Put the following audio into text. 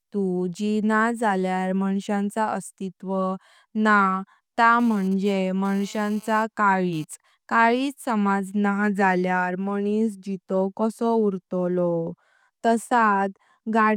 वस्तू जी ना झाल्यार मांश्याचा अस्तित्व न्हा ता मंझे मांश्याचा कळीझ। कळीझ समाज न्हा झाल्यार मानिस जितो कसो उरतलो। तसात